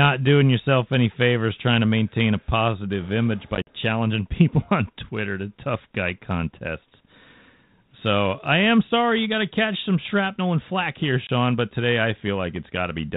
not doing yourself any favors trying to maintain a positive image by challenging people on Twitter to tough guy contests. So I am sorry you got to catch some shrapnel and flack here, Shawn, but today I feel like it's got to be